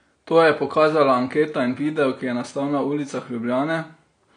To je pokazala anketa in video, ki je nastal na ulicah Ljubljane.